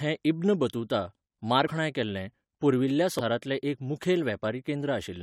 हें Ibn Battuta, Marco तोखणाय केल्लें, पुर्विल्ल्या संवसारांतलें एक मुखेल वेपारी केंद्र आशिल्लें,